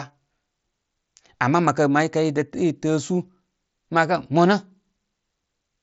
Ama məkən may kay i da i tə'ə' su ma ɗakə ən monə',